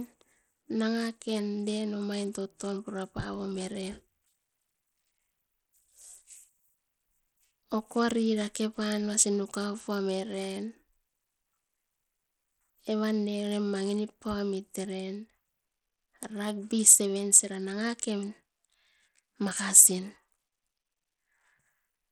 nanga neken omain toton pura paom eren oko ri dake panuasin uka puam eren, evan ne omain era winip pau omit eren. Rugby sevens era nanga kerea makasin